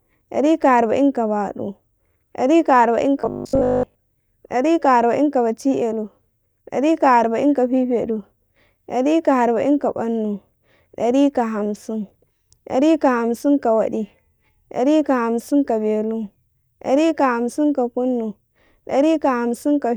ɗari ka harba'in ka baɗu, ɗari ka harba'in ka bacho'i, ɗari ka harba'in ka baci belu, ɗari ka harba'in ka fifeɗu, ɗari ka harba'in ka bannu, ɗari ka hamsin, ɗari ka hamsin, ka waɗi, ɗari ka hamsin ka belu, ɗari ka hamsin ka kunnu, ɗari ka hamsin ka